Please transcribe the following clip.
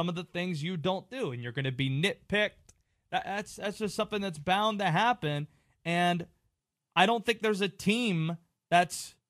of the things you don't do. And you're going to be nitpicked that's that's just something that's bound to happen. And I don't think there's a team that's